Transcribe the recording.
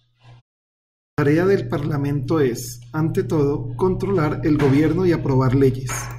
tarea del Parlamento es, ante todo, controlar el gobierno y aprobar leyes.